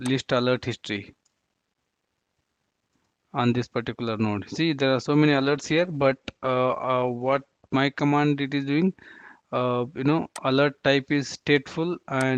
list alert history on this particular node see there are so many alerts here but uh, uh, what my command it is doing uh, you know alert type is stateful and